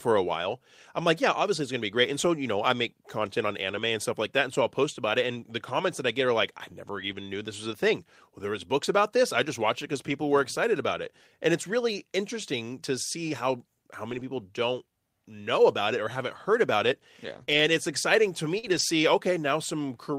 for a while, I'm like, yeah, obviously it's going to be great. And so you know, I make content on anime and stuff like that, and so I'll post about it, and the comments that I get are like, I never even knew this was a thing. Well, there was books about this. I just watched it because people were excited about it, and it's really interesting to see how how many people don't know about it or haven't heard about it. Yeah. And it's exciting to me to see okay, now some